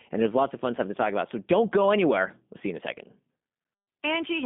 And there's lots of fun stuff to talk about. So don't go anywhere. We'll see you in a second. Angie